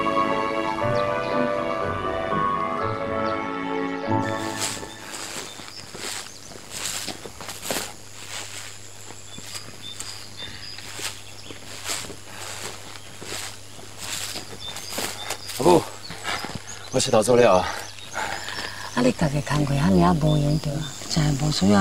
我洗澡做了啊！啊，你家己工课还也无闲着真系无需要